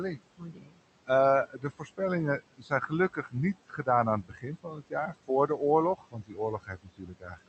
Oh jee. Eh, de voorspellingen zijn gelukkig niet gedaan aan het begin van het jaar, voor de oorlog. Want die oorlog heeft natuurlijk eigenlijk alle